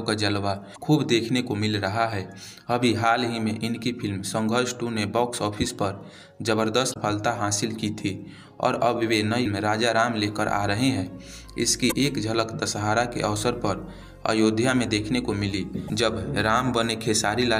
का जलवा खूब देखने को मिल रहा है अभी हाल ही में इनकी फिल्म संघर्ष टू ने बॉक्स ऑफिस पर ज़बरदस्त सफलता हासिल की थी और अब वे नई फिल्म राजा राम लेकर आ रहे हैं इसकी एक झलक दशहरा के अवसर पर अयोध्या में देखने को मिली जब राम बने खेसारी लाल